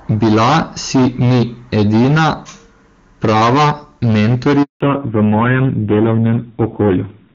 Bila si mi edina prava mentorica v mojem delovnem okolju.